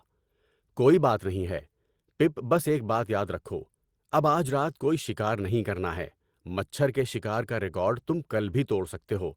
کوئی بات نہیں ہے، پپ بس ایک بات یاد رکھو، اب آج رات کوئی شکار نہیں کرنا ہے، مچھر کے شکار کا ریکارڈ تم کل بھی توڑ سکتے ہو،